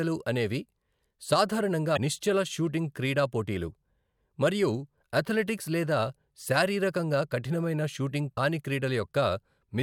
అనేవి, సాధారణంగా నిశ్చల షూటింగ్ క్రీడా పోటీలు, మరియు అథ్లెటిక్స్ లేదా శారీరకంగా కఠినమైన షూటింగ్ కాని క్రీడల యొక్క